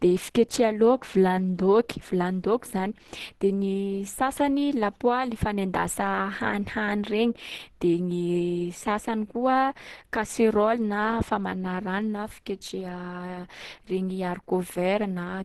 De fiketreha laoka vilanin-daoky- vilanin-daoky zany. De ny sasany lapoaly fanendasa hanihany regny. De gny sasany koa kaseraoly na famanà rano na fiketreha regny haricot vert na